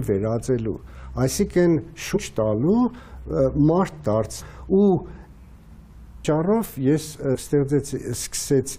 վերածելու, այսինքն շունչ տալու, մարդ դարձնելու ու պատճառով ես ստեղծեց սկսեց